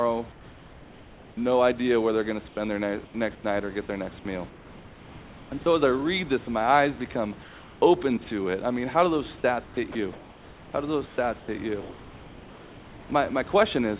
no idea where they're going to spend their ne- next night or get their next meal. And so as I read this and my eyes become open to it, I mean, how do those stats hit you? How do those stats hit you? My, my question is,